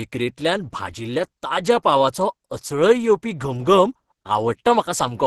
बेकरेंतल्यान भाजिल्ल्या ताज्या पावाचो अचळय येवपी घमघम आवडटा म्हाका सामको.